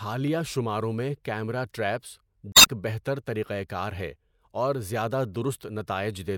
حالیہ شماروں میں کیمرہ ٹریپس، ایک بہتر طریقہ کار ہے اور زیادہ درست نتائج